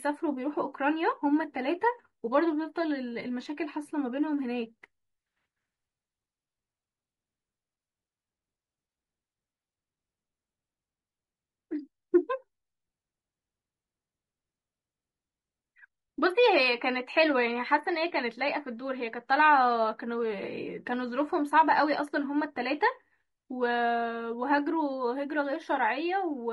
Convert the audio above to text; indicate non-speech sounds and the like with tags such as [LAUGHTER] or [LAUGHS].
بيسافروا وبيروحوا اوكرانيا هما التلاتة وبرضه بتفضل ال- المشاكل حاصلة ما بينهم هناك [LAUGHS] بصي هي كانت حلوة يعني حاسة ان هي كانت لايقة في الدور هي كانت طالعة كانوا كانوا ظروفهم صعبة قوي اصلا هما التلاتة و- وهاجروا هجرة غير شرعية و...